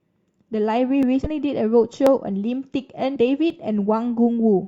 the library recently did a roadshow on Lim Tik En David and Wang Gungwu